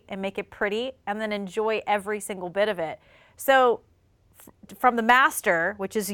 and make it pretty, and then enjoy every single bit of it. So, f- from the master, which is